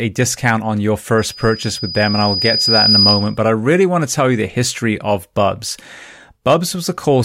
a discount on your first purchase with them, and I will get to that in a moment, but I really want to tell you the history of Bubs. Bubs was a call